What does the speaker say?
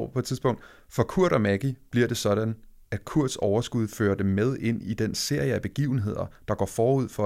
på et tidspunkt, for Kurt og Maggie bliver det sådan, at Kurts overskud fører dem med ind i den serie af begivenheder, der går forud for,